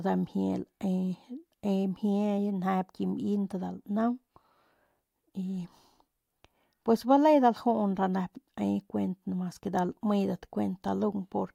nda mjie lae mjie njep ki mint y lanaungy pues bale nda laju nda nep lae mas que nda lamedat kuent talung porque